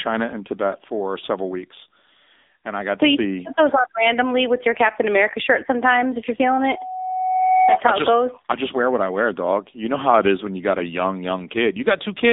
China and Tibet for several weeks. And I got so to see those on randomly with your Captain America shirt sometimes if you're feeling it. That's how just, it goes. I just wear what I wear, dog. You know how it is when you got a young, young kid. You got two